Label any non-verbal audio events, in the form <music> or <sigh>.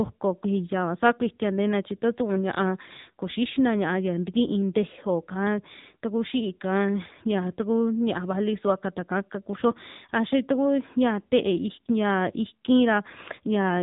oko kuiya saa kuita teena chi taku tuu ñiaa koxixina, ña'a ya tikin tejeoka taku xi'íka, a ya taku ñia'a vali suvata ka ta kaa kuxio, a xii taku ya te'é ik ya ikii ra <noise> ya,